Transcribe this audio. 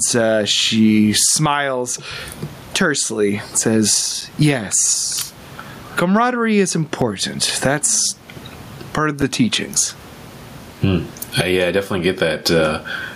Uh, she smiles tersely, says, "Yes, camaraderie is important. That's part of the teachings." Hmm. Uh, yeah, I definitely get that